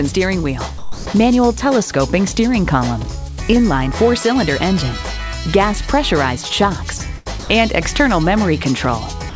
steering wheel, manual telescoping steering column, inline four-cylinder engine, gas pressurized shocks, and external memory control.